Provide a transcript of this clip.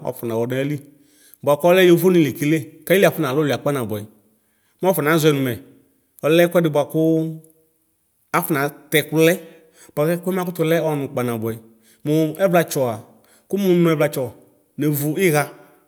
wafɔ nawɔ nayili bʋa kɔlɛ yovo ni lekele kayi afɔ nalʋluia kpanabʋɛ mʋ wafɔna zɔɛ nʋ mɛ ɔlɛ ɛkʋɛdi bʋakʋ afɔnatɛ ɛkʋ lɛ bʋakʋ ɛkʋɛ makʋtʋ lɛ kpa nabʋɛ niʋ ɛvlatsɔa kʋmʋ nɔ ɛvlatsɔ nevʋ iɣa